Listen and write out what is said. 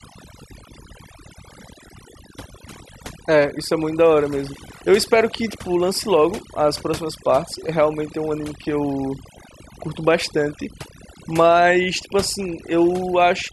é, isso é muito da hora mesmo. Eu espero que, tipo, lance logo as próximas partes. Realmente é um anime que eu curto bastante. Mas, tipo assim, eu acho